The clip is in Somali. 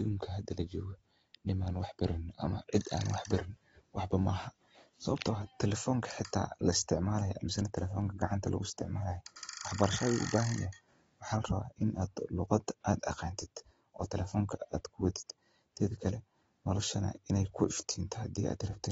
adunka hada lajogo cid aa wax baranin waxba maaha sawabto ah talefonka xita la isticmalaya misena talefonka gacanta lagu isticmalalaya wax barasha ayu ubahan yaha maxaa larawa in liqada aad aqantid oo talefonka aad kuwadid tedha kale nolosha hada rabtid in ee ku iftiin tana